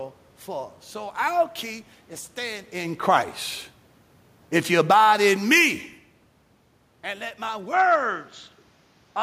for us. So our key is stand in Christ. If you abide in me and let my words